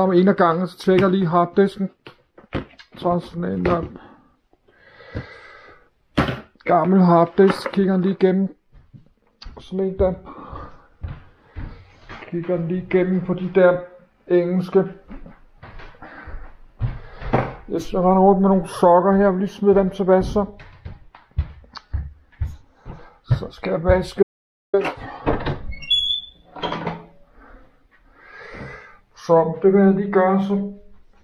mig en af gangen, så tjekker jeg lige harddisken. Så sådan en der gammel harddisk, kigger lige igennem. Sådan en der kigger lige igennem på de der engelske. Yes, jeg render rundt med nogle sokker her, jeg vil lige smide dem til vaske. så. skal jeg vaske alligevel. Så det vil jeg lige gøre, så